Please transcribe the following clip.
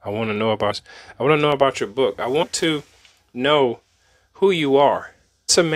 I want to know about I want to know about your book. I want to know who you are